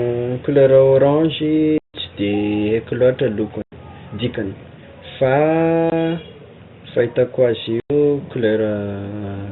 Kolera ôranzy tsy de aiko loatra lokony, dikany fa fahitako azy io kolera